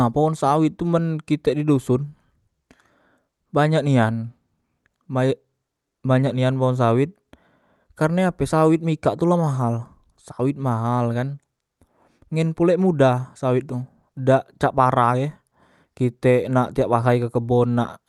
nah pohon sawet tu men kitek di doson banyak nian baye banyak nian pohon sawet karne ape sawet mikak tu la mahal sawet mahal kan ngen pulek mudah sawet tu dak cak para e kitek nak tiap ahay ke kebon nak